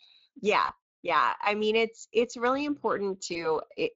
yeah, yeah i mean it's it's really important to it,